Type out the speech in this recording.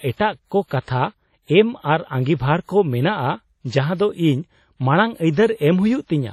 ᱮᱴᱟᱜ ᱠᱚ ᱠᱟᱛᱷᱟ ᱮᱢ ᱟᱨ ᱟᱸᱜᱤᱵᱷᱟᱨ ᱠᱚ ᱢᱮᱱᱟᱜᱼᱟ ᱡᱟᱦᱟ ᱫᱚ ᱤᱧ ᱢᱟᱲᱟᱝ ᱟᱹᱭᱫᱟᱹᱨ ᱮᱢ ᱦᱩᱭᱩᱜ ᱛᱤᱧᱟ